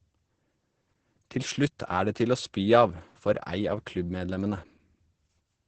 Til slutt er det til å spy av - for ei av klubbmedlemmene.